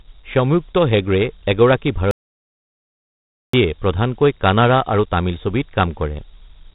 সম্যুক্ত হেগড়ে এগৰাকী ভাৰতীয় যিয়ে প্ৰধানকৈ কানাড়া আৰু তামিল ছবিত কাম কৰে।